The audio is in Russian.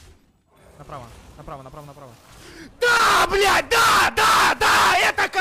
Направо, направо, направо, направо. Да, блядь, да, да, да, это